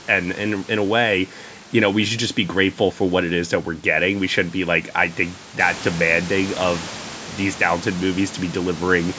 And in in a way, you know, we should just be grateful for what it is that we're getting. We should not be like, I think, that demanding of these Downton movies to be delivering